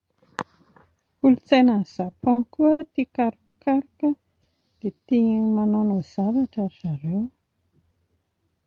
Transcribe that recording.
Ny kolotsaina any Japon koa tia karokaroka dia tia manaonao zavatra ry zareo